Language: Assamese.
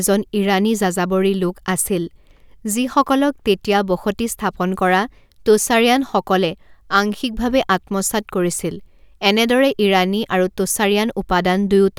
এজন ইৰানী যাযাবৰী লোক আছিল, যিসকলক তেতিয়া বসতি স্থাপন কৰা টোচাৰিয়ানসকলে আংশিকভাৱে আত্মসাৎ কৰিছিল, এনেদৰে ইৰাণী আৰু টোচাৰিয়ান উপাদান দুয়োটা